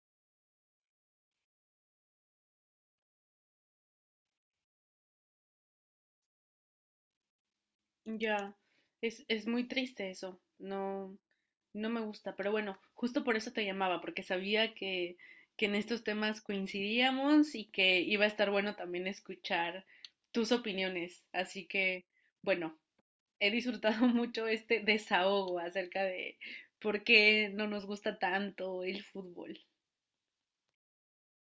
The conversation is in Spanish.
Ya, es, es muy triste eso, no, no me gusta, pero bueno, justo por eso te llamaba, porque sabía que, que en estos temas coincidíamos y que iba a estar bueno también escuchar tus opiniones, así que, bueno, he disfrutado mucho este desahogo acerca de por qué no nos gusta tanto el fútbol.